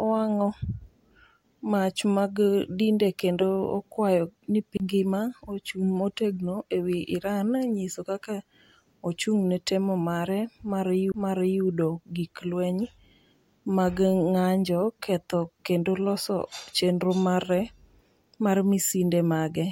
owang’o mach mag dinde kendo okwayo ni piny mangima ochung’ motegno e wi Iran nyiso kaka ochung’ne temo mare mar yudo gik lweny mag ng’anjo ketho kendo loso chenro mare mar misinde mage,”